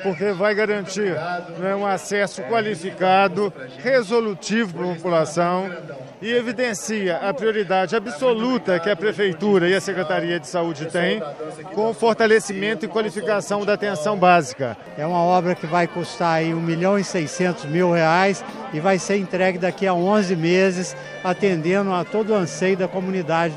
porque vai garantir né, um acesso qualificado, resolutivo para a população, e evidencia a prioridade absoluta que a Prefeitura e a Secretaria de Saúde têm com o fortalecimento e qualificação da atenção básica. É uma obra que vai custar aí 1 milhão e 600 mil reais e vai ser entregue daqui a 11 meses, atendendo a todo o anseio da comunidade